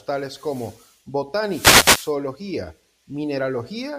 tales como botánica, zoología, mineralogía,